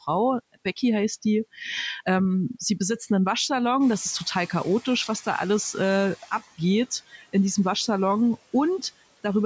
Frau, Becky heißt die. Ähm, sie besitzen einen Waschsalon, das ist total chaotisch, was da alles äh, abgeht in diesem Waschsalon. Und Darüber